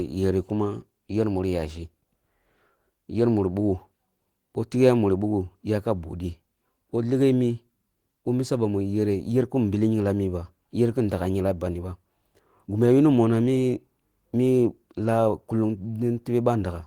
yeri kuma yer mureh yashi, yer muroh bogho bohtegeh yi ah mure bogho boh iyaka bude boh righe mi, misa bami yereh, yīr ki bilim nyhinblami ba, yir ki ndagha nyhingla bandi ba, gima yuna monong ah mi mi laa kulung ni badagha